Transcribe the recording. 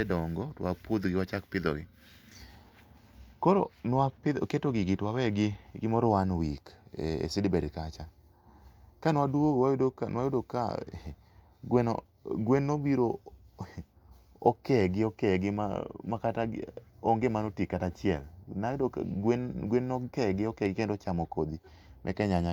gisedongo to wapudh gi wachak pidhogi. Koro nwa keto gigi to wawegi gimoro one week e seed bed kacha. Kane waduogo wayudo ka, nwa yudo ka, eeh, gweno, gwen obiro, eeh, okegi okegi makata onge mane otii kata achiel, gwen nokegi okegi kendo ochamo kodhi meke nyanya